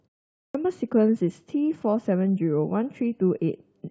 number sequence is T four seven zero one three two eight